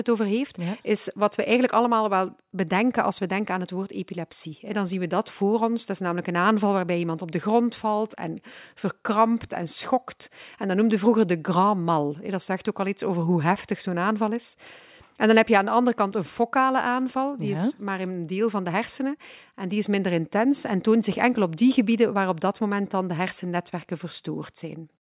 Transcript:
het over heeft, is wat we eigenlijk allemaal wel bedenken als we denken aan het woord epilepsie. dan zien we dat voor ons. Dat is namelijk een aanval waarbij iemand op de grond valt en verkrampt en schokt. En dat noemde vroeger de grand mal. Dat zegt ook al iets over hoe heftig zo'n aanval is. En dan heb je aan de andere kant een focale aanval, die is maar een deel van de hersenen. En die is minder intens en toont zich enkel op die gebieden waar op dat moment dan de hersennetwerken verstoord zijn.